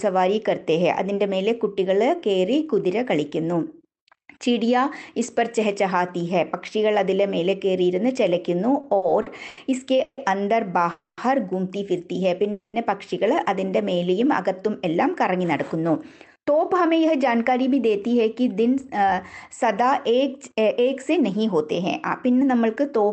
സവാരി കർത്തേഹെ അതിൻ്റെ മേലെ കുട്ടികൾ കയറി കുതിര കളിക്കുന്നു ചിടിയ इस पर चहचहाती है പക്ഷികൾ അതിലെ മേലെ കയറിയിരുന്ന് ചലയ്ക്കുന്നു ഓർ ഇസ്കെ അന്തർ ബാഹർ ഗുംതി ഫിർത്തി ഹെ പിന്നെ പക്ഷികൾ അതിൻ്റെ മേലെയും അകത്തും എല്ലാം കറങ്ങി നടക്കുന്നു तोप हमें यह जानकारी भी देती है कि दिन सदा एक एक से नहीं होते ആ പിന്നെ നമ്മൾക്ക് തോപ്പ്